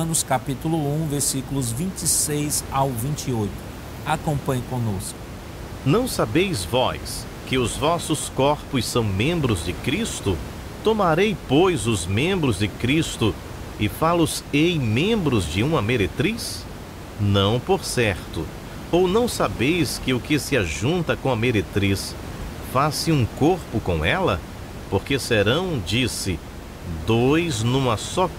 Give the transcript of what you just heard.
capítulo 1, versículos 26 ao 28. Acompanhe conosco. Não sabeis vós que os vossos corpos são membros de Cristo? Tomarei, pois, os membros de Cristo e falos-ei membros de uma meretriz? Não, por certo. Ou não sabeis que o que se ajunta com a meretriz faz-se um corpo com ela? Porque serão, disse, dois numa só